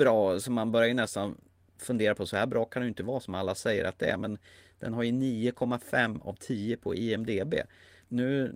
bra så man börjar ju nästan fundera på så här bra kan det ju inte vara som alla säger att det är men den har ju 9,5 av 10 på IMDB. Nu